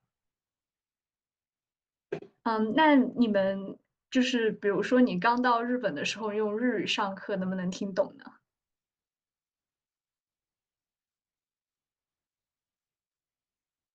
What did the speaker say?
嗯，那你们就是比如说你刚到日本的时候用日语上课，能不能听懂呢？